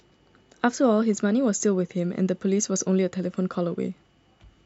after all his money was still with him and the police was only a telephone call away